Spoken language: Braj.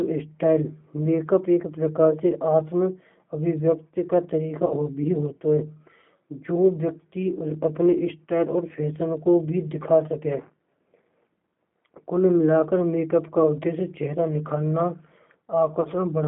स्टाइल मेकअप एक प्रकार से आत्म अभिव्यक्ति का तरीका और भी होता है जो व्यक्ति अपनी स्टार और फैशन को भी दिखा सके। कुल मिलाकर मेकअप का उद्देश्य चेहरा निखारना आकर्षण